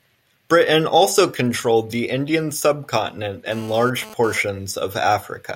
Britain also controlled the Indian subcontinent and large portions of Africa.